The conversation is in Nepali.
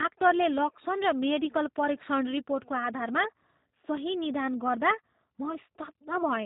डाक्टरले लक्षण र मेडिकल परीक्षण रिपोर्टको आधारमा सही निदान गर्दा म स्तब्ध भएँ!